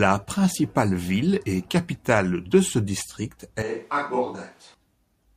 La principale ville et capitale de ce district est Agordat.